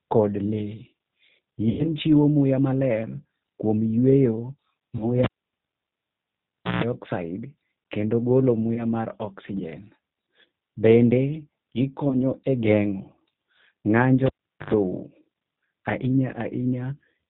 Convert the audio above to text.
kod lee. chiwo muya maler kuom yueyo, muya carbondioxide kendo golo muya mar oxygen. Bende gikonyo e geng'o ng'anjo lowo ahinya ahinya